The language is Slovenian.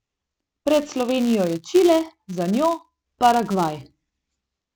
Pred Slovenijo je Čile, za njo Paragvaj.